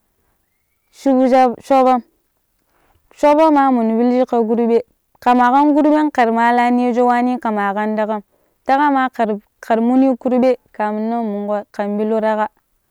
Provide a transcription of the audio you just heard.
shutu sha shofam, shofa ma minu pilshe ka kurbe kema kan kurben ke na maalani ya sho waani ka kan takan takan ma kar-kara munno kurbe kamun nan munƙo kan pillu taƙa